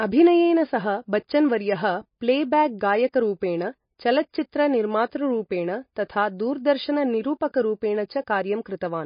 अभिनयेन सह, बच्चन् वर्यः प्लेब्याक् गायकरुपेण, चलच्चित्र निर्मातृरूपेण, तथा दूरदर्शन निरूपकरुपेण च कार्यं कृतवान्।